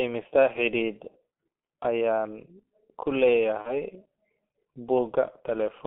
immisa xiriir ayaan ku leeyahay buugga